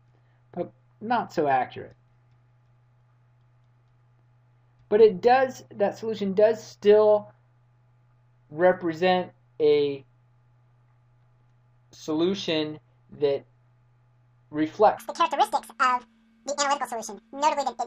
but not so accurate. But it does, that solution does still represent a solution that reflects the characteristics of the analytical solution, notably that it